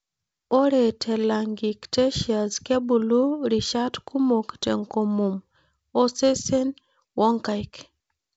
Ore telangiectasias kebulu rishat kumok tenkomom, osesen wonkaik.